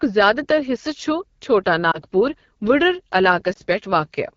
زیادٕ تر حِصہٕ چُھ چھوٹا ناگپوٗر وٗڈٕر علاقس پٮ۪ٹھ واقع۔